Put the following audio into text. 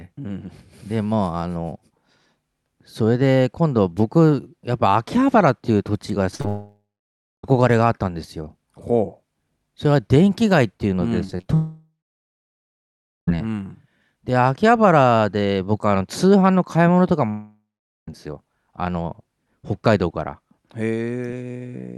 うん、でもあのそれで今度僕やっぱ秋葉原っていう土地がすご憧れがあったんですよほうそれは電気街っていうのでですね、うん、当ね、うん、で秋葉原で僕あの通販の買い物とかもんですよあの北海道からへ